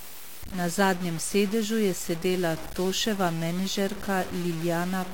Na zadnjem sedežu je sedela Toševa menedžerka Ljiljana